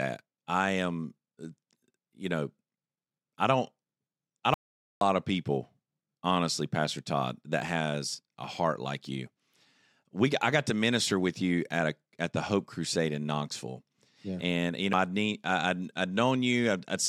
that. I am you know I don't I lot of people honestly Pastor Todd that has a heart like you we I got to minister with you at a at the Hope Crusade in Knoxville. Yeah. And you know, I'd need, I'd, I'd known you, I'd, I'd,